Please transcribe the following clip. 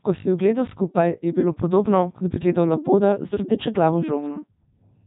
Ko si ju gledal skupaj, je bilo podobno, kot bi gledal laboda z rdečeglavo žolno.